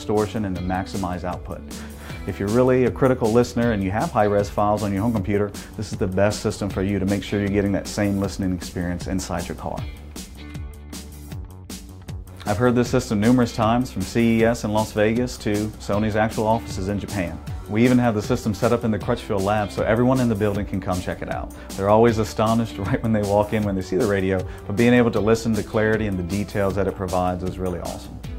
distortion and to maximize output. If you're really a critical listener and you have high-res files on your home computer, this is the best system for you to make sure you're getting that same listening experience inside your car. I've heard this system numerous times from CES in Las Vegas to Sony's actual offices in Japan. We even have the system set up in the Crutchfield lab so everyone in the building can come check it out. They're always astonished right when they walk in when they see the radio, but being able to listen to clarity and the details that it provides is really awesome.